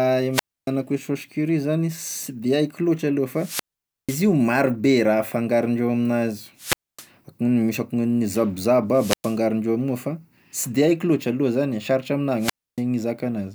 akoa e saosy curry zany, sy de aiko loatry aloha marobe raha afangaron-dreo amin'azy, misy akonany zabozabo afangaron-dreo amign'io ao fa sy de aiko loatra aloha zany, sarotry amigan'ahy gn'hizaka azy